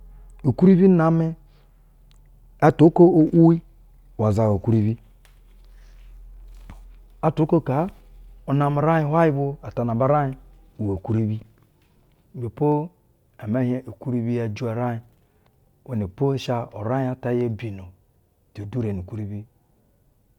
ukwuribi zasaba, izha nda maa uraiƞbu jaju nu-uhwaƞbu jaju nu-uhwaƞna. Ama ukwuribi namɛ, atwa oko kaa unamɛ uraiƞhwayɛ bwo ata namba uraiƞ iwɛ ukwuribi ibɛ po ɛ mɛ hieƞ ukwuribi yɛ jwɛ uraiƞ iwɛnɛ po asha uraiƞ ata yo bino tedure nu ukwuribi.